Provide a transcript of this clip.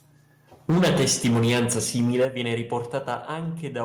Una testimonianza simile viene riportata anche da